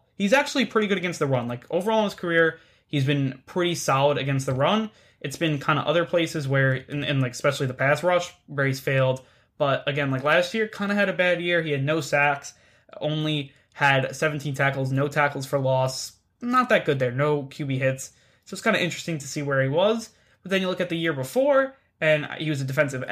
He's actually pretty good against the run. Like overall in his career, he's been pretty solid against the run. It's been kind of other places where, and, and like especially the pass rush, where he's failed. But again, like last year, kind of had a bad year. He had no sacks, only had 17 tackles, no tackles for loss. Not that good there. No QB hits. So it's kind of interesting to see where he was. But then you look at the year before, and he was a defensive